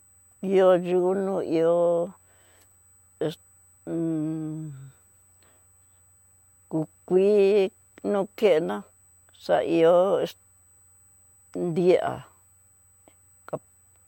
Ihá iunó yo'o ex un ku kuii, nokena xaihó ex di'á ca-